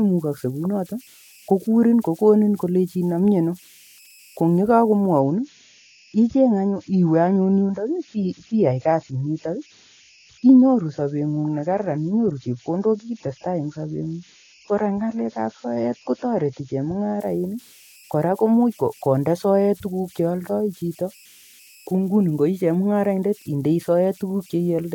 memukase kou notok ko kurin kolechinin ami ano. Ko ang' ye kakomwaun i, icheng' anyun, iwe anyun yundok ipiyai kasinitok. Inyoru sapeg'ung' ne kararan inyoru chepkondok itestai eng' sapeng'ung'. Kora eng' ng'alek ap soet ko tareti chemmung'arainik. Kora komuch konde soet tuguk che aldai chito, kou nguni ngo i chemung'araindet indei soet tuguk che ialdai